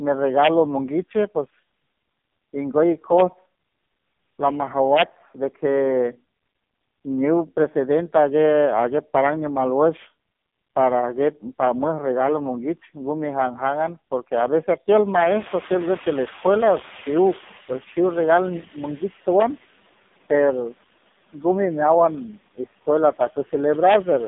mi regalo monguich ps nguy ikojts lamajaw wats de que ñiw presidenta ajgue ajgue parang ñumal wesh para ajgue par muj regalo monguich ngumi jan jan porque a veces a tiel maestro tiel gud tiel escuela chiw pujchiw regalo monguich towan per ngumi meawan escuela atajcu celebrar pero